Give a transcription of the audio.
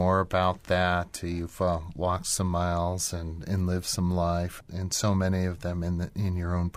more about that. You've uh, walked some miles and, and lived some life, and so many of them in, the, in your own